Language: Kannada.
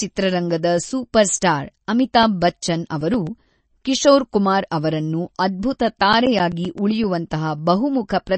ಚಿತ್ರರಂಗದ ಸೂಪರ್ ಸ್ಟಾರ್ ಅಮಿತಾಭ್ ಬಚ್ಚನ್ ಅವರು ಕಿಶೋರ್ ಕುಮಾರ್ ಅವರನ್ನು ಅದ್ಭುತ ತಾರೆಯಾಗಿ ಉಳಿಯುವಂತಹ ಬಹುಮುಖ